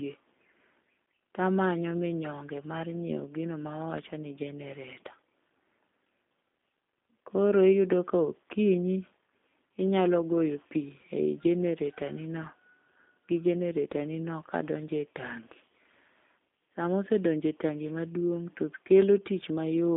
tamanyo minyonge mar nyiewo gino ma wawacho ni generator. Koro iyudo kokinyi inyalo goyo pi generator ni no kadonjo e tangi, samosedonjo e tangi maduong' to kelo tich mayot